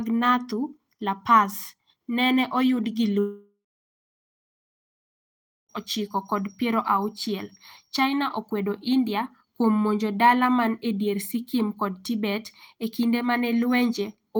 Nathu la Pass neneoyud gi ochiko kod piero auchiel ,China okwedo India kuom monjo dala man e dier Sikkim kod Tibet e kinde mane lwenje